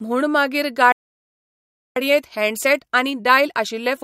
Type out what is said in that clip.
म्हूणमागीर गाडयेंत हँडसेटआनी डायल आशिल्ले